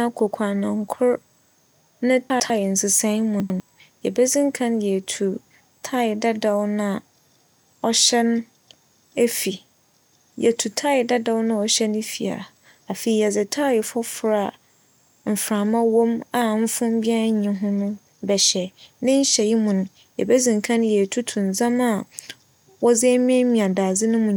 kwekuanankor ne tae nsesae mu no, yebedzikan yetu tae dadaw no a ͻhyɛ no efi. Yetu tae dadaw no a ͻhyɛ no fi a, afei, yɛdze tae fofor a mframa wͻ mu a mfom biaa nnyi ho no bɛhyɛ. Ne nhyɛɛ mu no, yebedzi nkan na yetutu ndzɛmba a wͻdze emiamia dadze no